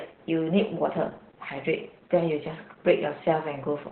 you need water hydrate then you just break yourself and go for a